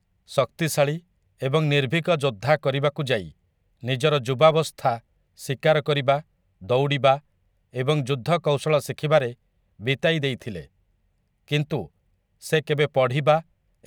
ଶକ୍ତିଶାଳୀ ଏବଂ ନିର୍ଭୀକ ଯୋଦ୍ଧା କରିବାକୁ ଯାଇ ନିଜର ଯୁବାବସ୍ଥା ଶିକାର କରିବା, ଦୌଡ଼ିବା ଏବଂ ଯୁଦ୍ଧକୌଶଳ ଶିଖିବାରେ ବିତାଇଦେଇଥିଲେ, କିନ୍ତୁ ସେ କେବେ ପଢ଼ିବା